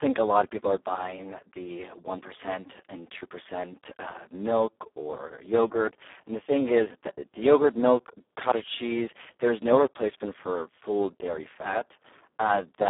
think a lot of people are buying the 1% and 2% uh, milk or yogurt. And the thing is, the yogurt, milk, cottage cheese, there's no replacement for full dairy fat. Uh,